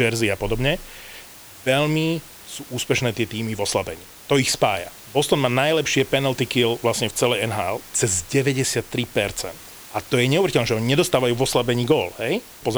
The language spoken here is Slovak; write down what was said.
Jersey a podobne. Veľmi sú úspešné tie týmy v oslabení. To ich spája. Boston má najlepšie penalty kill vlastne v celej NHL, cez 93%. A to je neuveriteľné, že oni nedostávajú v oslabení gól. Hej?